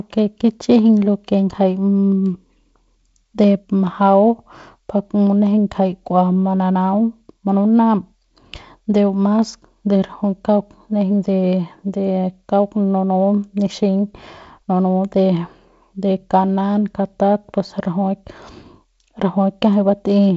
ke kich'ijiñ de lo ke ngjai de majau pa nejeiñ ngjai kua mananaung manunam ndeu mas de rajuik kauk nejeiñ de de kauk nunu nixiñ nunu de de kanan de katat pus rajuik rajuik kiajai batei